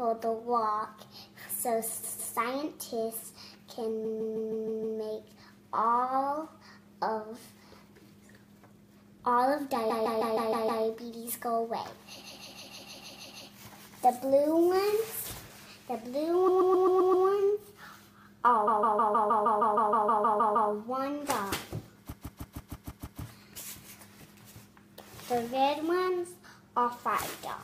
for the walk so scientists can make all of all of diabetes go away. The blue ones, the blue ones are one dollar. The red ones are five